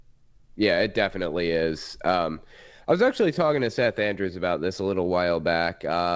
Yeah, it definitely is. Um, I was actually talking to Seth Andrews about this a little while back,